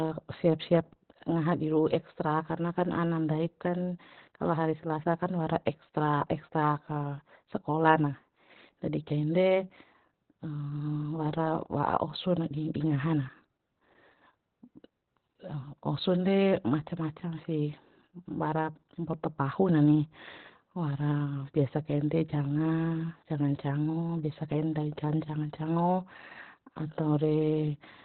siap siap ngaha diru'u eksra karna kan ana ndaik kan kalo hari selasa kan wara extra extra ka sekola na nadi kain re wara wa'a osu na ni di ngaha na osun re macam macam sih wara mboto pahu na ni wara biasa kainde janga janga ncango biasa kain ndawi jan janga ncango atau re